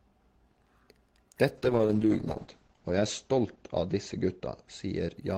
Dette var en dugnad, og jeg er stolt av disse gutta, sier